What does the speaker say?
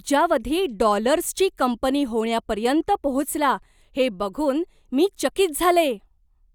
अब्जावधी डॉलर्सची कंपनी होण्यापर्यंत पोहोचला हे बघून मी चकित झाले.